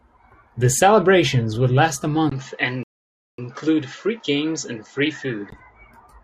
The celebrations would last a month and include free games and free food.